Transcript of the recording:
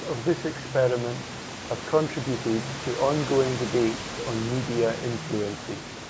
of this experiment have contributed to ongoing debates on media influences.